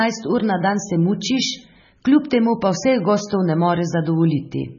ur na dan se mučiš, kljub temu pa vseh gostov ne moreš zadovoljiti.